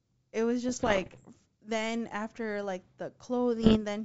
it was just like then after like the clothing, then